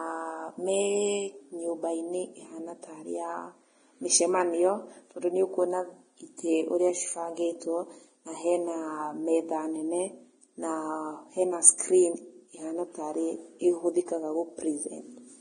me nyũmba-inĩ ĩhana taarĩ ya mĩcemanio, tondũ nĩũkuona ĩte ũrĩa cibangĩtwo, na hena metha nene, na hena screen ĩhana taarĩ ihũthekaga gũ present.